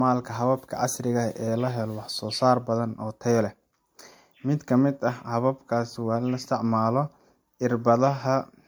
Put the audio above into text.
hababka casriga ah si loo helo wax-soo-saar badan oo tayo leh. Mid ka mid ah hababkaas waa isticmaalka irbadaha